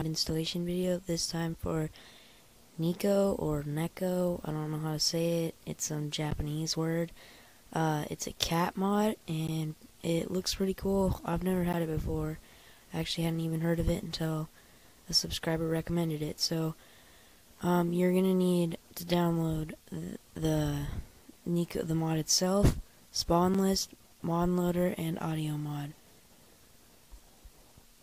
installation video, this time for Nico or Neko, I don't know how to say it, it's some Japanese word. Uh, it's a cat mod, and it looks pretty cool, I've never had it before, I actually hadn't even heard of it until a subscriber recommended it, so um, you're going to need to download the, the Nico, the mod itself, spawn list, loader and audio mod